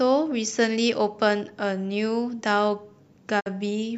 recently opened a new Dak Galbi